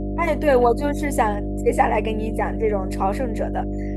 哎，对，我就是想接下来跟你讲这种朝圣者的，